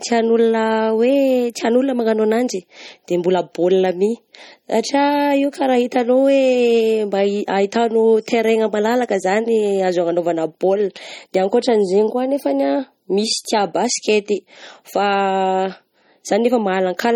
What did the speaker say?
tian'ny olona hoe tian'ny olona magnano ananjy eh de mbola bôl my, satria io kara hitanao hoe mba i-ahitanao terraigna malalaka zany azo anaovagna bôl, de akotran'ny zegny koa anefany ah, misy tià basikety, fa izany nefa mahalankalagna